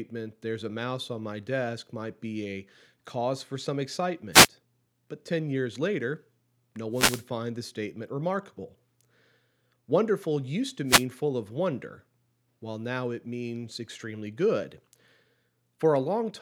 statement, there's a mouse on my desk, might be a cause for some excitement. But 10 years later, no one would find the statement remarkable. Wonderful used to mean full of wonder, while now it means extremely good. For a long